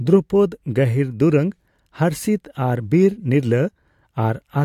ᱫᱨᱩᱯᱚᱫ ᱜᱟᱹᱦᱤᱨ ᱫᱩᱨᱟᱹᱝ ᱦᱚᱨᱥᱤᱛ ᱟᱨ ᱵᱤᱨ, ᱱᱤᱨᱞᱟᱹ ᱟᱨ